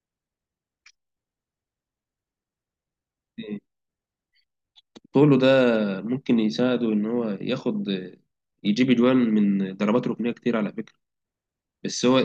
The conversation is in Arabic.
مم. طوله ده ممكن يساعده ان هو ياخد يجيب اجوان من ضربات ركنيه كتير على فكره بس هو